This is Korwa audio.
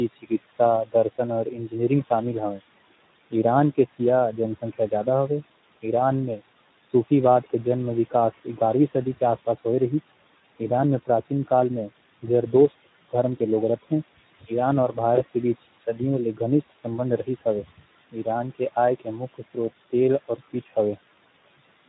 आतिथ्य। भोजन सूक्ष्म रूप ले मसालेदार। स्वाद अउ रूप म नाजुकअंजोर। आमतौर म गरम नइ होही।